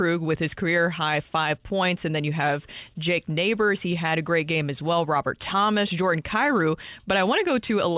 Krug with his career high five points, and then you have Jake Neighbors. He had a great game as well. Robert Thomas, Jordan Kyrou. But I want to go to